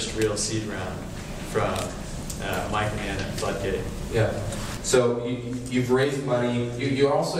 real seed round from uh, Mike Mann at Floodgate. Yeah. So you, you've raised money. You, you're also